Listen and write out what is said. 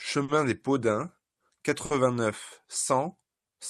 chemin des Peaux Daims, quatre-vingt-neuf, cent,